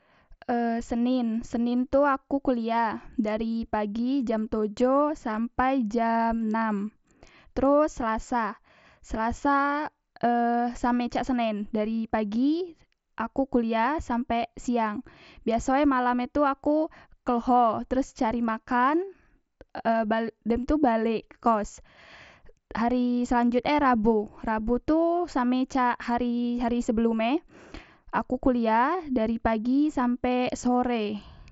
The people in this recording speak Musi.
E senin senin tu aku kuliah dari pagi jam tojo sampai jam enam teros selasa selasa e same cak senen dari pagi aku kuliah sampek siang biaso malam e tu aku kleho teros cari makan e bal dem tu balek ke kos hari selanjut e rabo rabo tu same cak hari hari sebelom e aku kuliah dari pagi sampek sore